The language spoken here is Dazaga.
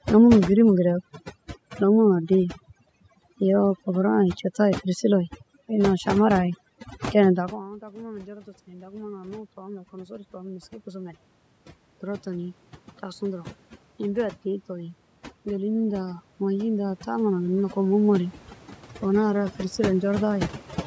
lômunu gîrima lômun addi ye iyoo kofora ceta ye fêrsila ye iŋa samara ye te na dagimoo na dêri duro tunii dagimoo na kunusuru tom neski kisimare duro tunii tasu duro imbi addi toyi gîleni nta maji nta ta na ginna nokoo mûmoore ina ara fêrsila ncorda ye